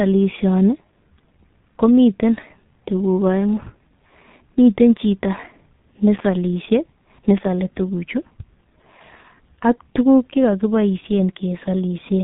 solishoni komiten tuguk oeng'u, miten chito ne salishe, ne sole tuguchu ak tuguk ch ekogiboishen kesalishen